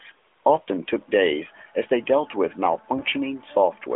often took days as they dealt with malfunctioning software.